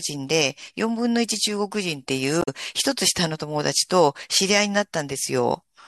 人で、4分の1中国人っていう、一つ下の友達と知り合いになったんですよ。